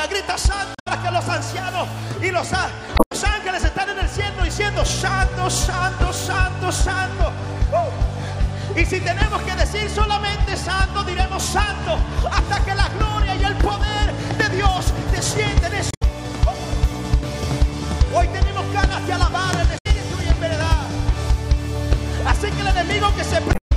grita santo. palabra que los ancianos y los, los ángeles están en el cielo diciendo santo, santo, santo, santo. Oh. Y si tenemos que decir solamente santo, diremos santo hasta que la gloria y el poder de Dios descienden. Oh. Hoy tenemos alabar en espíritu y en verdad. Así que el enemigo que se